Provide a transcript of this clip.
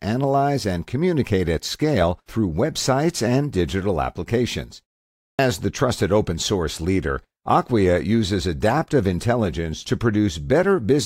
analyze, and communicate at scale through websites and digital applications. As the trusted open source leader, Acquia uses adaptive intelligence to produce better business